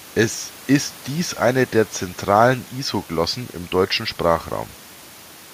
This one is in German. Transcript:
Es ist dies eine der zentralen Isoglossen im deutschen Sprachraum.